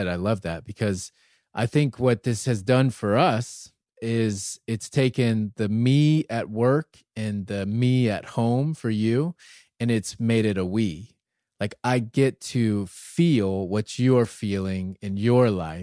I love that because I think what this has done for us is it's taken the me at work and the me at home for you and it's made it a we. Like I get to feel what you're feeling in your life